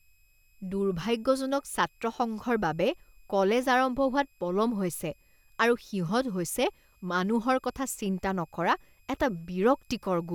দুৰ্ভাগ্যজনক ছাত্ৰ সংঘৰ বাবে কলেজ আৰম্ভ হোৱাত পলম হৈছে আৰু সিহঁত হৈছে মানুহৰ কথা চিন্তা নকৰা এক বিৰক্তিকৰ